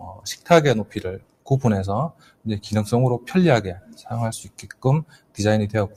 어, 식탁의 높이를 구분해서 이제 기능성으로 편리하게 사용할 수 있게끔 디자인이 되었고요.